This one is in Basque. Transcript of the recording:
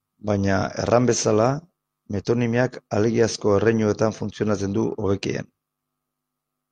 Baina, erran bezala, metonimiak alegiazko erreinuetan funtzionatzen du hobekien.